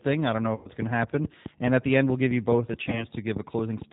thing. I don't know that's going to happen. And at the end, we'll give you both a chance to give a closing statement